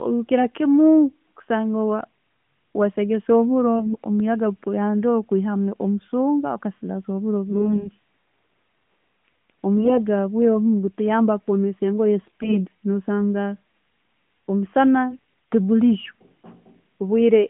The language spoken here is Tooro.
oyirukira kimu kusanga wasegesa obuuro obwo omuyaga gukuyambeho kwihaamu obusoonga okasigaza obuuro oburungi. Omuyaga bwiire bunno gutuyamba kwomesa engoye speed. No'sanga omusana teguliiyo